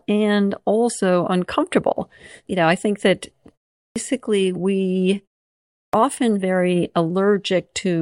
and also uncomfortable. You know, I think that basically we often very allergic to